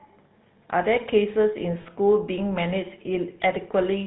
are there cases in school being managed in adequately